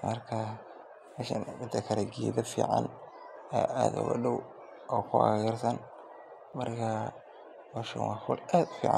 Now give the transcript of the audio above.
mida kale geeda aad ufican ayaa ku dow, waa howl inaan ka qeyb qaadano